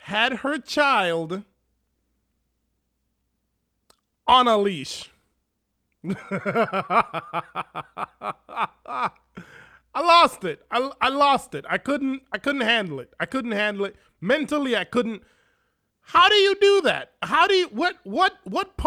had her child on a leash. I lost it. I, I lost it. I couldn't I couldn't handle it. I couldn't handle it. Mentally I couldn't How do you do that? How do you what what what